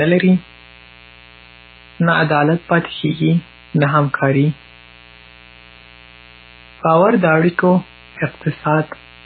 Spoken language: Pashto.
ونلري، نه عدالت پاتې کېږي، نه همکاري. باور د اړیکو، اقتصاد،